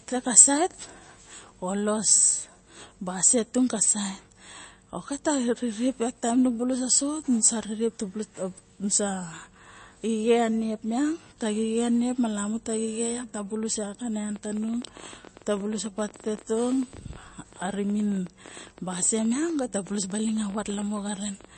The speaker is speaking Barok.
patete x saet ta kirip ma nusa xixie a niep miang malamuta xixie niep ma nusa bulus a nian tanuung tabulus nusa a vat lams xaren